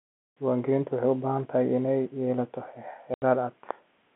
Diiwaangelintu waxay u baahan tahay inay yeelato xeerar cad.